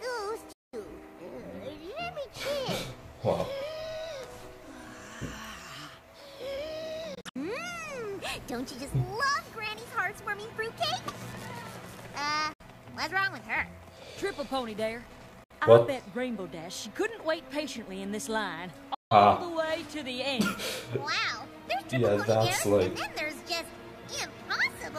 goes Uh, let me check. wow. Mmm, don't you just love Granny's heartwarming fruitcake? Uh, what's wrong with her? Triple pony there. What? I bet Rainbow Dash she couldn't wait patiently in this line ha. the way to the end. wow, there's triple yeah, pony that's there, like... and then there's